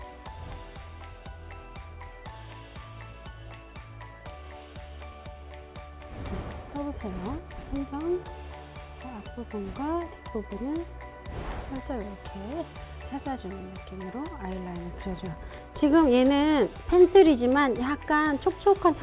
이렇게 찾아주는 느낌으로 아이라인을 그려줘요. 지금 얘는 펜슬이지만 약간 촉촉한